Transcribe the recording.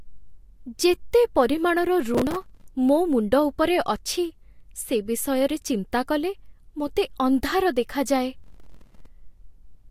ଯେତେ ପରିମାଣର ଋଣ ମୋ ମୁଣ୍ଡ ଉପରେ ଅଛି, ସେ ବିଷୟରେ ଚିନ୍ତା କଲେ ମୋତେ ଅନ୍ଧାର ଦେଖାଯାଏ।